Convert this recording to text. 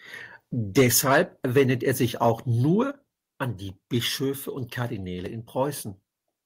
Deshalb wendet er sich auch nur an die Bischöfe und Kardinäle in Preußen.